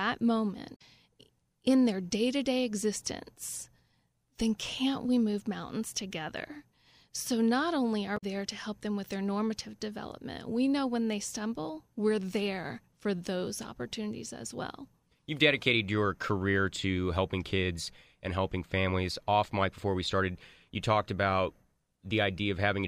that moment, in their day to day existence, then can't we move mountains together? So, not only are there to help them with their normative development, we know when they stumble, we're there for those opportunities as well. You've dedicated your career to helping kids and helping families. Off mic before we started, you talked about the idea of having a